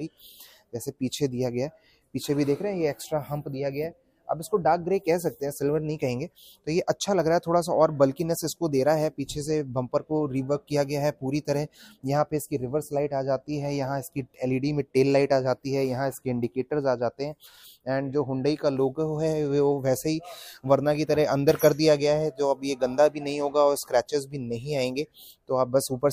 ही जैसे पीछे दिया गया है पीछे भी देख रहे हैं ये एक्स्ट्रा हम्प दिया गया है अब इसको डार्क ग्रे कह सकते हैं सिल्वर नहीं कहेंगे तो ये अच्छा लग रहा है थोड़ा सा और बल्किनेस इसको दे रहा है पीछे से बम्पर को रिवर्क किया गया है पूरी तरह यहाँ पे इसकी रिवर्स लाइट आ जाती है यहाँ इसकी एलईडी में टेल लाइट आ जाती है यहाँ इसके इंडिकेटर्स आ जाते हैं एंड जो हुडई का लोगो है वो वैसे ही वरना की तरह अंदर कर दिया गया है जो अब ये गंदा भी नहीं होगा और स्क्रैचेस भी नहीं आएंगे तो आप बस ऊपर